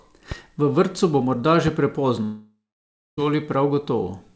V vrtcu bo morda že prepozno, šoli prav gotovo!